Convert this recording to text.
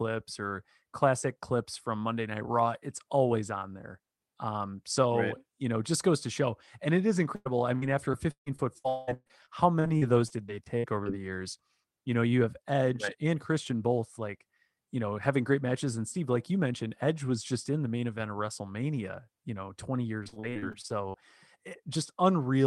clips or classic clips from monday night raw it's always on there um, so right. you know, just goes to show, and it is incredible. I mean, after a 15 foot fall, and how many of those did they take over the years? You know, you have Edge right. and Christian both like, you know, having great matches. And Steve, like you mentioned, Edge was just in the main event of WrestleMania, you know, 20 years later. Mm-hmm. So it, just unreal